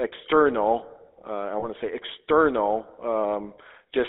external, uh, I want to say external um,